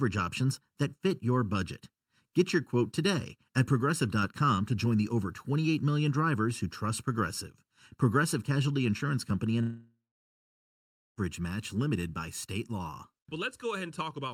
options that fit your budget. Get your quote today at progressive.com to join the over 28 million drivers who trust Progressive. Progressive Casualty Insurance Company and coverage match limited by state law. But let's go ahead and talk about